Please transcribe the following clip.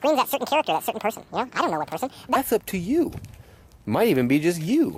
screams that certain character, that certain person. You know, I don't know what person. That's up to you. Might even be just you.